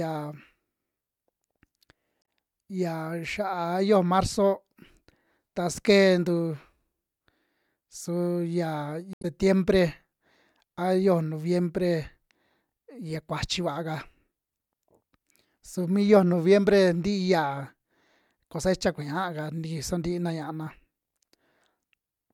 ya, ya xia yojo marzo ta skeentu su yaa septiembre a yojo noviembre ya kuachi vaa ka, su yojo noviembre ntii ya cosecha kuñaaka tikiso ntina ña'ana,